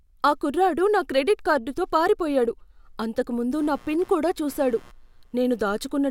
ఆ కుర్రాడు నా క్రెడిట్ కార్డుతో పారిపోయాడు. అంతకు ముందు నా పిన్ కూడా చూశాడు. నేను దాచుకున్న